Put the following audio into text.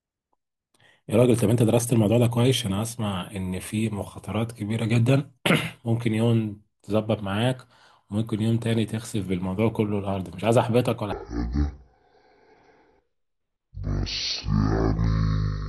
يا راجل طب انت درست الموضوع ده كويس انا اسمع ان في مخاطرات كبيره جدا ممكن يوم تظبط معاك وممكن يوم تاني تخسف بالموضوع كله الارض مش عايز احبطك ولا حاجه بس يعني